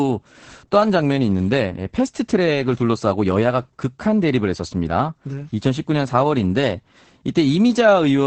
또 한 장면이 있는데 예, 패스트 트랙을 둘러싸고 여야가 극한 대립을 했었습니다. 네. 2019년 4월인데 이때 이미자